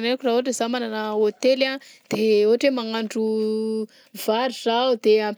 raha ôhatra za magnana hôtely a de ôhatra hoe magnandro vary zaho de